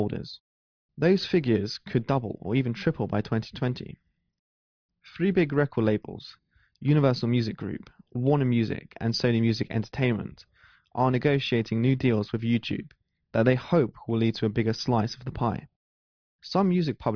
holders. Those figures could double or even triple by 2020. Three big record labels, Universal Music Group, Warner Music, and Sony Music Entertainment, are negotiating new deals with YouTube that they hope will lead to a bigger slice of the pie. Some music